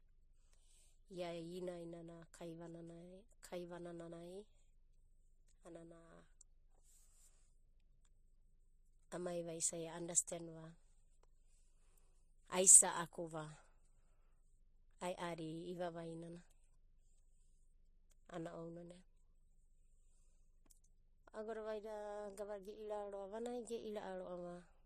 ia inaina na kaivananai a'anana amaiva isa'i a andasten va aisa'aku va ae'adi ivavaina ana ounanai. Agoda vaida gavada ge'ira'ava a'anai ge ira'ava